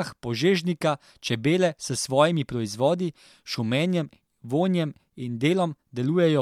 Požežnika čebele s svojimi proizvodi, šumenjem, vonjem in delom delujejo